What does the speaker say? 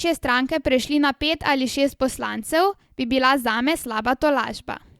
stranke prešli na pet ali šest poslancev, bi bila zame slaba tolažba.